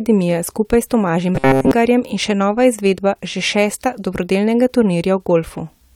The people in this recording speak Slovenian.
akademija skupaj s Tomažem Razingarjem in še nova izvedba, že šesta, dobrodelnega turnirja v golfu.